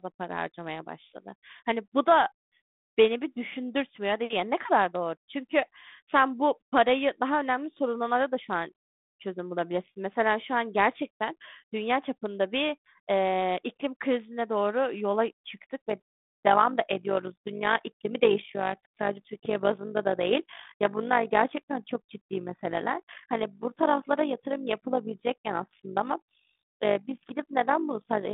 para harcamaya başladı. Hani bu da beni bir düşündürtmüyor diye ne kadar doğru. Çünkü sen bu parayı daha önemli sorunlara da şu an çözüm bulabilirsin. Mesela şu an gerçekten dünya çapında bir e, iklim krizine doğru yola çıktık ve devam da ediyoruz. Dünya iklimi değişiyor artık sadece Türkiye bazında da değil. Ya bunlar gerçekten çok ciddi meseleler. Hani bu taraflara yatırım yapılabilecekken aslında ama e, biz gidip neden bunu sadece